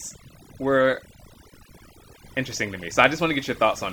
were interesting to me. So I just want to get your thoughts on it.